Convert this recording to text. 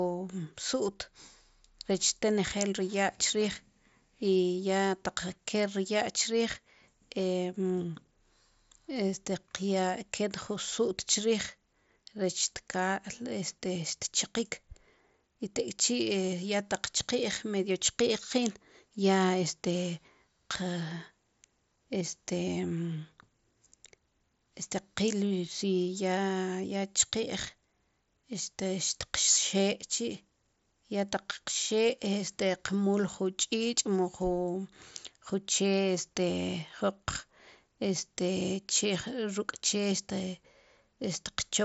su't rech tel nejeel ri ya' chriij i ya taq keel ri ya' chriij este qyaken ju su't chriij rech tkaal este tchiqik i tek'chi ya taq chqiij medio chqij qin ya este qa este qil si ya ya chqij este tiqxe' chi ya taq qxe' teqmul ju ch'ich' mu ju che este este che ruk' che este tiq chop